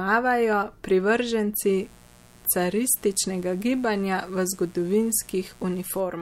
prikimavajo privrženci carističnega gibanja v zgodovinskih uniformah.